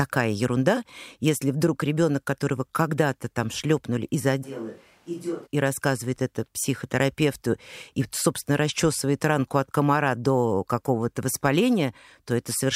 такая ерунда, если вдруг ребенок, которого когда-то там шлепнули из отдела, идет и рассказывает это психотерапевту и, собственно, расчесывает ранку от комара до какого-то воспаления, то это